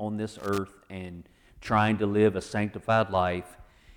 on this earth and trying to live a sanctified life.